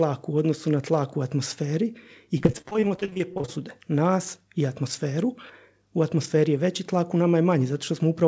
tlak u odnosu na tlak u atmosferi i kad spojimo te dvije posude, nas i atmosferu, u atmosferi je veći tlak, u nama je manji, zato što smo upravo